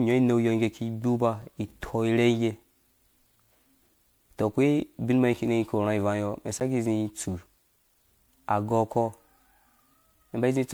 inya inei iyɔ iki gbupa itɔ irhengge utɔ akoi ubinmɛn iki inii ikurhu nga ivang iyɔ umɛn iki isaki izĩ itsu agɔu uko, umum imba izĩ itsu